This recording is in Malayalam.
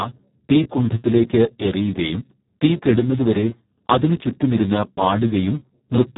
തീക്കുണ്ഡത്തിലേക്ക് എറിയുകയും, തീ കെടുന്നതുവരെ അതിനുചുറ്റുമിരുന്ന് പാടുകയും നൃത്തം